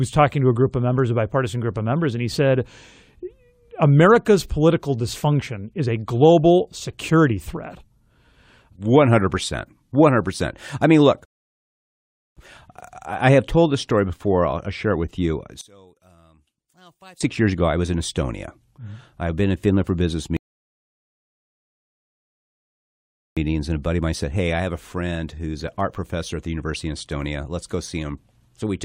was talking to a group of members, a bipartisan group of members, and he said, America's political dysfunction is a global security threat. 100%. 100%. I mean, look, I have told this story before. I'll, share it with you. So, um, well, five, six years ago, I was in Estonia. Mm-hmm. I've been in Finland for business meetings, and a buddy of mine said, Hey, I have a friend who's an art professor at the University of Estonia. Let's go see him. So we